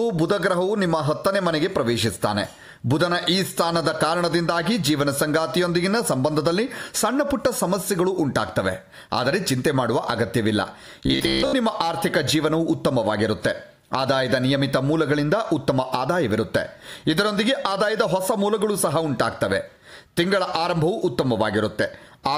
ಬುಧ ಗ್ರಹವು ನಿಮ್ಮ ಹತ್ತನೇ ಮನೆಗೆ ಪ್ರವೇಶಿಸ್ತಾನೆ ಬುಧನ ಈ ಸ್ಥಾನದ ಕಾರಣದಿಂದಾಗಿ ಜೀವನ ಸಂಗಾತಿಯೊಂದಿಗಿನ ಸಂಬಂಧದಲ್ಲಿ ಸಣ್ಣ ಪುಟ್ಟ ಸಮಸ್ಯೆಗಳು ಉಂಟಾಗ್ತವೆ ಆದರೆ ಚಿಂತೆ ಮಾಡುವ ಅಗತ್ಯವಿಲ್ಲ ಈ ತಿಂಗಳು ನಿಮ್ಮ ಆರ್ಥಿಕ ಜೀವನವು ಉತ್ತಮವಾಗಿರುತ್ತೆ ಆದಾಯದ ನಿಯಮಿತ ಮೂಲಗಳಿಂದ ಉತ್ತಮ ಆದಾಯವಿರುತ್ತೆ ಇದರೊಂದಿಗೆ ಆದಾಯದ ಹೊಸ ಮೂಲಗಳು ಸಹ ಉಂಟಾಗ್ತವೆ ತಿಂಗಳ ಆರಂಭವು ಉತ್ತಮವಾಗಿರುತ್ತೆ